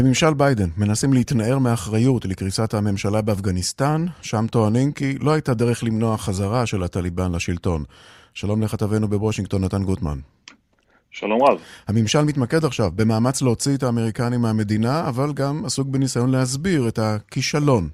בממשל ביידן מנסים להתנער מאחריות לקריסת הממשלה באפגניסטן, שם טוענים כי לא הייתה דרך למנוע חזרה של הטליבן לשלטון. שלום לכתבנו בוושינגטון, נתן גוטמן. שלום רב. הממשל מתמקד עכשיו במאמץ להוציא את האמריקנים מהמדינה, אבל גם עסוק בניסיון להסביר את הכישלון